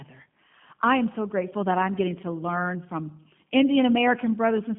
I am so grateful that I'm getting to learn from Indian American brothers and